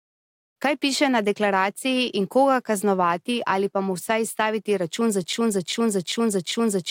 Kaj piše na deklaraciji in koga kaznovati ali pa mu vsaj izstaviti račun za